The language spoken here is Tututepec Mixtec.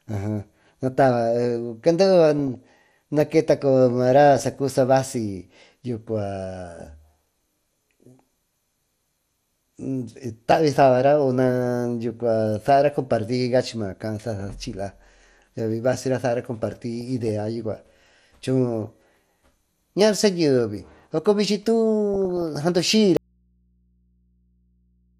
Mataba caadery maketa mara sabasy tabi sabara saara comparty cachy maa raa caa saachila saara comparty idea yucua choon naarysa yee pero bichy too sandu syira